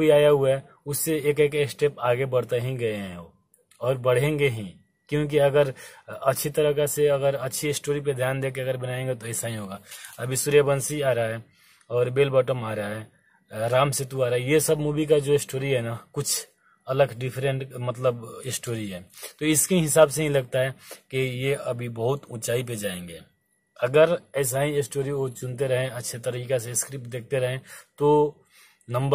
आया हुआ है उससे एक एक स्टेप आगे बढ़ते ही गए हैं वो और बढ़ेंगे ही क्योंकि अगर अच्छी तरह से अगर अच्छी स्टोरी पे ध्यान देके अगर बनाएंगे तो ऐसा ही होगा अभी सूर्यवंशी आ रहा है और बेल बॉटम आ रहा है राम सेतु आ रहा है ये सब मूवी का जो स्टोरी है ना कुछ अलग डिफरेंट मतलब स्टोरी है तो इसके हिसाब से ही लगता है कि ये अभी बहुत ऊंचाई पे जाएंगे अगर ऐसा ही स्टोरी वो चुनते रहें अच्छे तरीके से स्क्रिप्ट देखते रहें तो नंबर